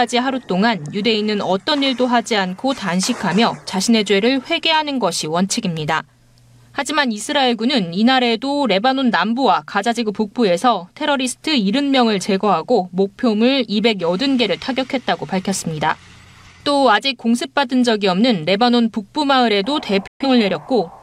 하루 동안 유대인은 어떤 일도 하지 않고 단식하며 자신의 죄를 회개하는 것이 원칙입니다. 하지만 이스라엘군은 이날에도 레바논 남부와 가자지구 북부에서 테러리스트 70명을 제거하고 목표물 280개를 타격했다고 밝혔습니다. 또 아직 공습받은 적이 없는 레바논 북부 마을에도 대피령을 내렸고